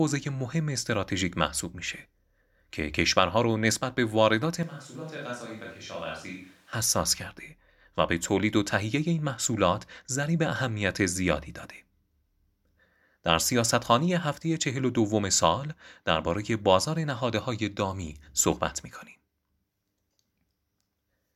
حوزه مهم استراتژیک محسوب میشه که کشورها رو نسبت به واردات محصولات غذایی و کشاورزی حساس کرده و به تولید و تهیه این محصولات ذریب اهمیت زیادی داده. در سیاستخانی هفته چهل و دوم سال درباره بازار نهاده های دامی صحبت می کنیم.